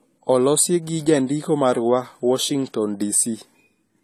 Olosi gi jandiko marwa ,Washington, DC,